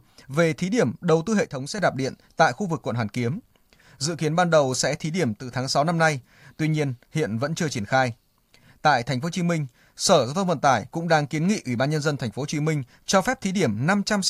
về thí điểm đầu tư hệ thống xe đạp điện tại khu vực quận Hoàn Kiếm. Dự kiến ban đầu sẽ thí điểm từ tháng 6 năm nay, tuy nhiên hiện vẫn chưa triển khai tại thành phố Hồ Chí Minh, Sở Giao thông Vận tải cũng đang kiến nghị Ủy ban nhân dân thành phố Hồ Chí Minh cho phép thí điểm 500 xe